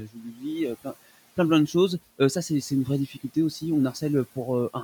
jalousie, euh, plein, plein, plein de choses. Euh, ça, c'est une vraie difficulté aussi. On harcèle pour euh, un